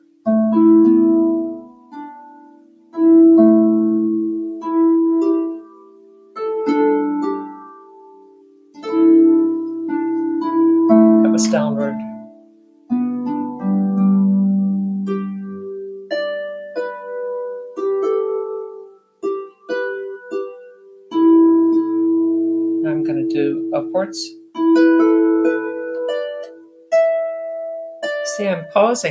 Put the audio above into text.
chords. See, I'm pausing